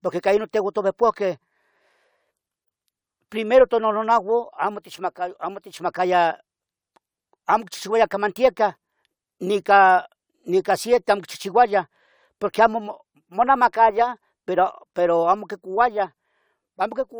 porque ca inon tomovehpohqueh, primero tonanahuan otechmaquiaya amo ochihchiuayah ica manteca, nica aciente amo ochihchiuayah porque amo, omonamacaya, pero amo oquicouayah. Amo